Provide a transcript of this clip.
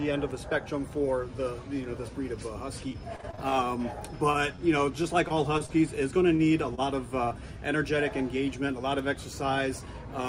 end of the spectrum for the you know this breed of husky. Um, but you know, just like all huskies, is going to need a lot of energetic engagement, a lot of exercise.